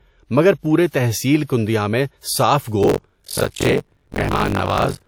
مگر پورے تحصیل کندیا میں صاف گو، سچے، مہمان نواز،